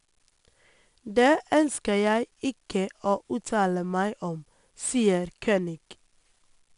Det ønsker jeg ikke å uttale meg om, sier Kønig.